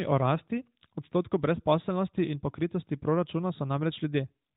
o rasti, odstotku brezposelnosti in pokritosti proračuna so namreč ljudje.